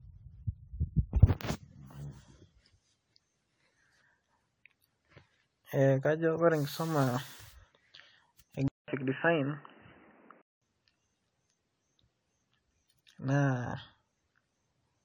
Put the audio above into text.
Ee kajo ore enkisuma e graphic design na